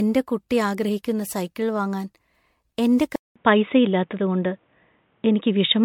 എന്‍റെ കുട്ടി ആഗ്രഹിക്കുന്ന സൈക്കിൾ വാങ്ങാൻ എന്‍റെ കൈയിൽ പൈസ ഇല്ലാത്തതുകൊണ്ട് എനിക്ക് വിഷമം